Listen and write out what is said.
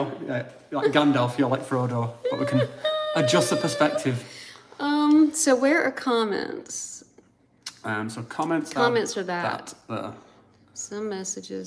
know uh, like Gandalf. You're like Frodo, but we can adjust the perspective. Um. So where are comments? Um. So comments. Comments are, are that. that Some messages.